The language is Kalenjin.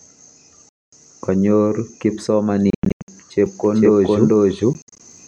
kanyor kipsomaninik chepkondochu